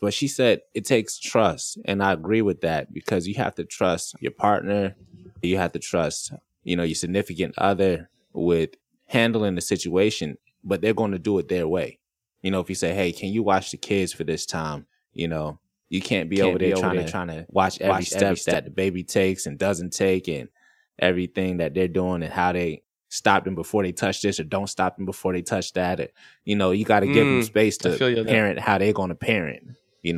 But she said it takes trust. And I agree with that because you have to trust your partner, you have to trust, you know, your significant other with handling the situation, but they're going to do it their way. You know, if you say, "Hey, can you watch the kids for this time?" You know, you can't be over there trying to watch every step that the baby takes and doesn't take, and everything that they're doing and how they stop them before they touch this or don't stop them before they touch that. Or, you know, you got mm, to give mm, them space to parent how they're going to parent. You